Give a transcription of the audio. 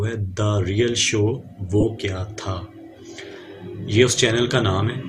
ہے the real شو وہ کیا تھا یہ اس چینل کا نام ہے